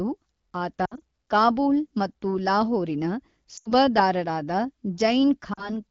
ಆತ ಕಾಬೂಲ್‌ ಮತ್ತು ಲಾಹೋರಿನ ಸುಬಃದಾರರಾದ ಜೈ಼ನ್ ಖಾನ್